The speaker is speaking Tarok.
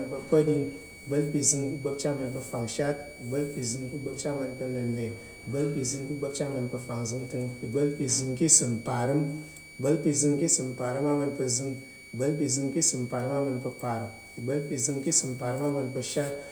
kpa̱ɗing, ìgbá̱l ka̱ ugba̱pchi afangshat, ìgbá̱l ka̱ ugba̱pchi anna̱nə, ìgbá̱l ka̱ ugba̱pchi afangzəntəng, ìgbá̱l ka̱ ìsəm parəm, ìgbá̱l ka̱ ìsəm azəng, ìgbá̱l ka̱ i ìsəm apar, ìgbá̱l ka̱ ìsəm parəm ashat,